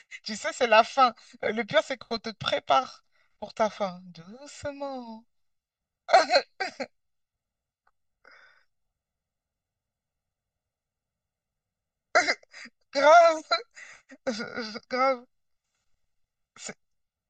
Tu sais, c'est la fin. Euh, Le pire, c'est qu'on te prépare pour ta fin. Doucement. Grave. Grave. C'est